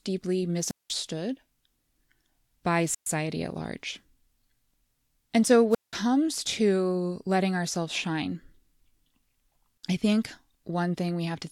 deeply misunderstood by society at large. And so when comes to letting ourselves shine, I think one thing we have to